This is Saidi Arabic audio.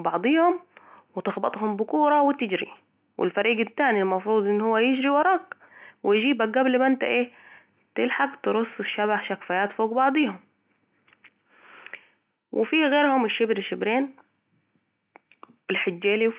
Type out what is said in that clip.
بعضيهم وتخبطهم بكره وتجري والفريق الثاني مفروض يجري وراك ويجيبك قبل ما انت ايه تلحق ترس السبع شكفايات فوق بعضيهم ,و في الشبر شبرين و الحجيله